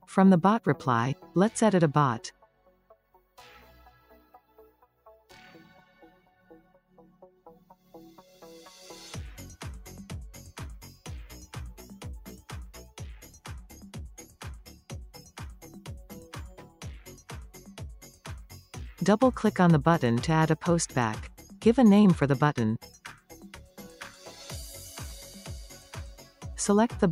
From the bot reply, let's edit a bot. Double-click on the button to add a postback. Give a name for the button. Select the